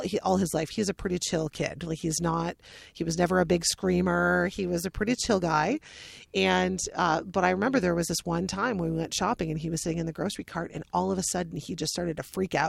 he, all his life he's a pretty chill kid. Like he's not he was never a big screamer. He was a pretty chill guy. And uh, but I remember there was this one time when we went shopping and he was sitting in the grocery cart and all of a sudden he just started to freak out